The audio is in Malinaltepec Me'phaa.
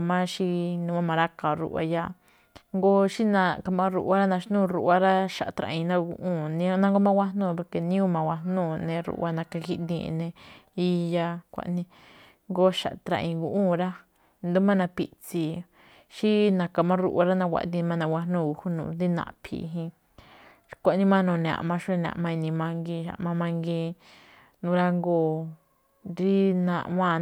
má xí, inu ma̱ráka̱a̱ ruꞌwa iyáa̱, jngó xí na̱ꞌkha̱ máꞌ ruꞌwa, naxnúu ruꞌwa xa̱ꞌ traꞌiin ná guꞌwúu̱n, nánguá máꞌ igájnuu̱ porke níyuu ma̱gua̱jnúu̱ eꞌne ruꞌwa na̱ka̱ jiꞌdii̱n eꞌne iya. Xkuaꞌnii jngó xa̱ꞌ traꞌi̱i̱n ná guꞌwúu̱n rá. I̱do̱ó máꞌ napiꞌtsii̱, xí na̱ka̱ máꞌ ruꞌwa rá, naguáꞌdii̱ má nagájnuu̱ mbu̱jú, naꞌphi̱i̱ jin. xkuaꞌnii máꞌ none̱ aꞌma, xó ene̱ aꞌma ini̱i̱ mangii̱n. Aꞌma mangiin nurangoo̱, rí naꞌwa̱a̱n